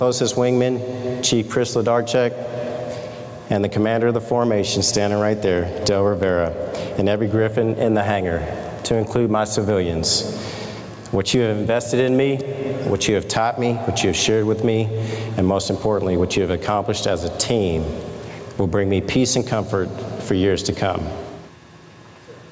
closest wingman, Chief Chris Ladarchek, and the commander of the formation standing right there, Del Rivera, and every Griffin in the hangar, to include my civilians. What you have invested in me, what you have taught me, what you have shared with me, and most importantly, what you have accomplished as a team will bring me peace and comfort for years to come.